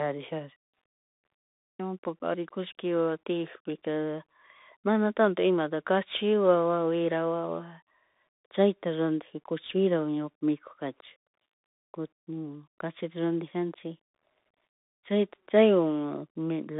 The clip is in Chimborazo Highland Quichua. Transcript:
Tarishash, ñawpaka ari cushki wawa tiyakpika, mana tantota imata kachiwawa, wirawawa, chayta randijika, cuchi wirawan ñuka mikujanchi, kutin, kachita randijanchik chayta, caywan,